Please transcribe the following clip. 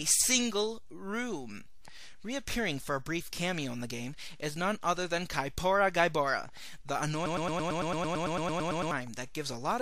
single room. Reappearing for a brief cameo in the game is none other than Kaepora Gaebora, the annoying Time that gives a lot